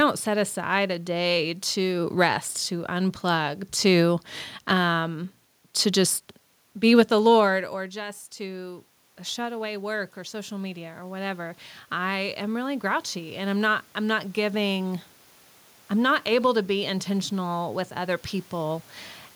don't set aside a day to rest, to unplug, to, um, to just be with the Lord or just to shut away work or social media or whatever, I am really grouchy and I'm not I'm not giving I'm not able to be intentional with other people